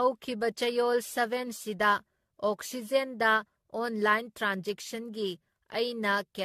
ꯍꯧꯈꯤꯕ ꯆꯌꯣꯜ ꯁꯕꯦꯟꯁꯤꯗ ꯑꯣꯛꯁꯤꯖꯦꯟꯗ ꯑꯣꯟꯂꯥꯏꯟ ꯇ꯭ꯔꯥꯟꯖꯦꯛꯁꯟꯒꯤ ꯑꯩꯅ